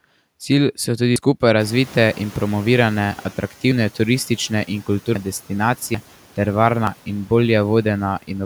Cilj so tudi skupaj razvite in promovirane atraktivne turistične in kulturne destinacije ter varna in bolje vodena in